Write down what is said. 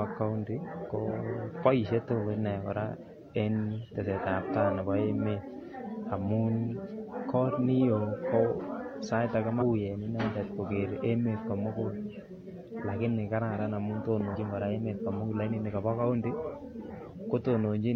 county ko boishe tukul inee kora en tesetab taai nebo emet amun koot nioo ko sait akee komara kouii en inendet koker emet komukul lakini kararan kora ngo tononchi emet komukul amun nikobo county kotononchin